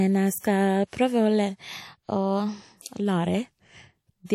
Men jeg skal prøve å læ å å lære